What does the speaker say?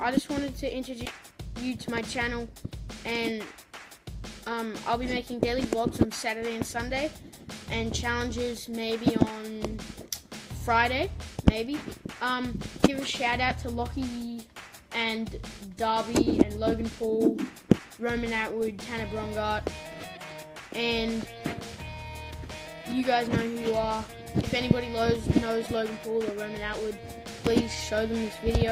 I just wanted to introduce you to my channel, and um, I'll be making daily vlogs on Saturday and Sunday, and challenges maybe on Friday, maybe. Um, give a shout out to Lockie and Darby and Logan Paul, Roman Atwood, Tanner Braungardt, and you guys know who you are. If anybody knows, knows Logan Paul or Roman Atwood, please show them this video